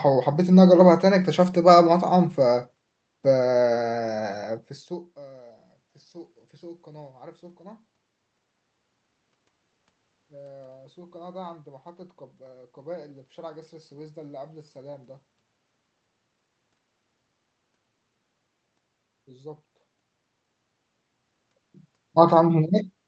وحبيت ان انا اجربها تاني اكتشفت بقى مطعم في في في السوق آه، في السوق في سوق القناه عارف سوق القناه آه، سوق القناة ده عند محطة قب- آه، قباء اللي في شارع جسر السويس ده اللي قبل السلام ده بالظبط مطعم هناك